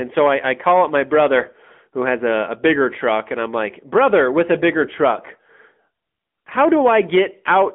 And so I, I call up my brother who has a, a bigger truck, and I'm like, brother with a bigger truck, how do I get out